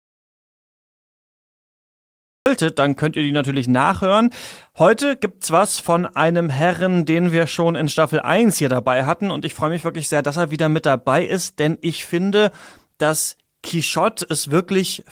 solltet, dann könnt ihr die natürlich nachhören. Heute gibt's was von einem Herren, den wir schon in Staffel 1 hier dabei hatten und ich freue mich wirklich sehr, dass er wieder mit dabei ist, denn ich finde, dass Quichotte es wirklich